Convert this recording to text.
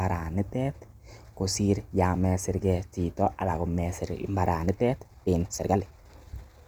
mbaranitet kosir yan mseirge chito anan komesir mbarenitet en serkalit.